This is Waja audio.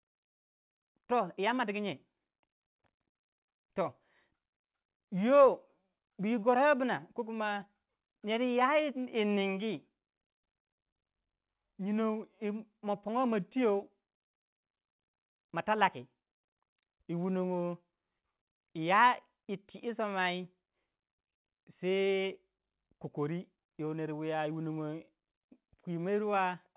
ton yi yan matugu nye toh yoh bui goroyo bna per ya yir ningi ma pongo matiyo ma ta laki yi wunongo iya ir ti yisomai bur sekokori kwimyirwa